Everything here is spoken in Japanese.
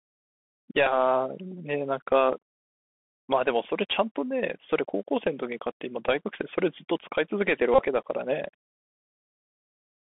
いやー、ね、なんか、まあでもそれちゃんとね、それ高校生の時に買って今大学生それずっと使い続けてるわけだからね。